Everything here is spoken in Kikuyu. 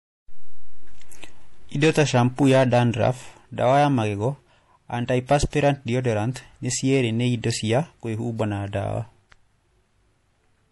Indo ta shampoo ya dandruff, dawa ya magego, antidperspirant deodorant nĩ cierĩ nĩ indo cia kwĩhuba na dawa .